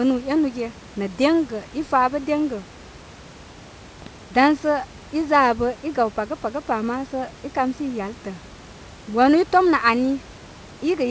gəənubarubar enu ge- nə deŋgə, i fa bə deŋgə dan sə i za abə i gaw paga, paga pa ma sə i kam si yai tə. Wanu i tomnə ani, i katunr'